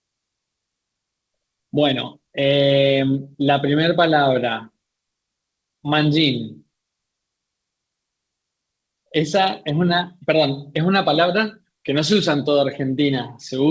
Bueno, eh, la primera palabra, manjín. Esa es una, perdón, es una palabra que no se usa en toda Argentina, se